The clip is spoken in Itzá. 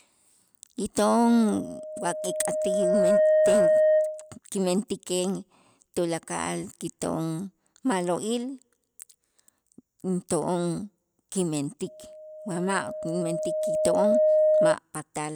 Kito'on wa kik'atij umentej kimentiken tulakal kito'on ma'lo'il into'on kimentik wa ma' kimentik kito'on ma' patal